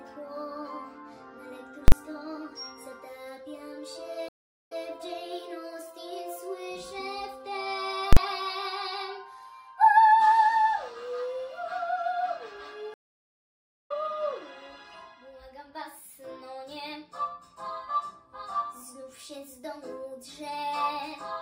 basnonie Znów się z domu drze